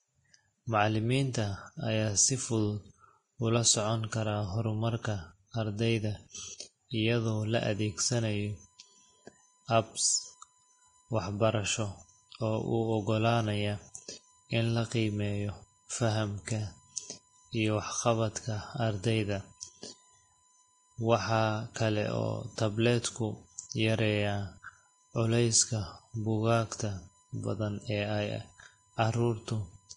Macallimiinta ayaa si fudud u la socon kara horumarka ardayda, iyagoo adeegsanaya apps waxbarasho oo u oggolaanaya in la qiimeeyo fahamka iyo wax-qabadka ardayda. Waxa kale oo tablet-ku yareeyaa culayska buugaagta badan ee ay carruurtu.